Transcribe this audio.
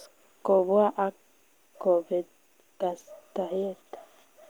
kobwaa ak kobeet kastaet